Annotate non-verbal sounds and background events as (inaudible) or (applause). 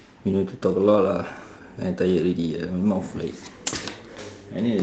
you need to talk a lot ah I tired already my mouth like (breath) I need